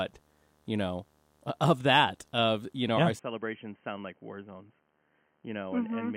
what you know of that of you know yeah. our celebrations sound like war zones, you know, mm-hmm. and, and mm-hmm.